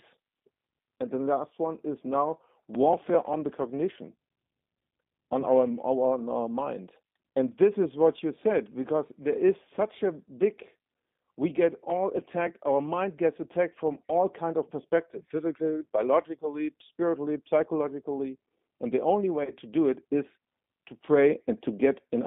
and the last one is now warfare on the cognition, on our, our, on our mind. And this is what you said, because there is such a big we get all attacked our mind gets attacked from all kind of perspective physically biologically spiritually psychologically and the only way to do it is to pray and to get in